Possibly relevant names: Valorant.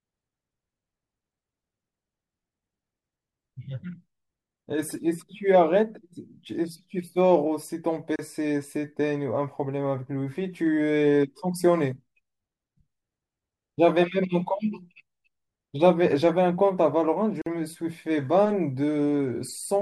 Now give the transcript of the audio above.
Et si, et si tu arrêtes, tu- et si tu sors ou si ton PC s'éteint ou un problème avec le Wi-Fi, tu es sanctionné. J'avais même un compte, j'avais, j'avais un compte à Valorant, je me suis fait ban de